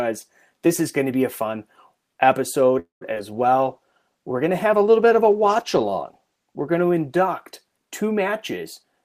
because this is going to be a fun episode as well. We're going to have a little bit of a watch along. We're going to induct two matches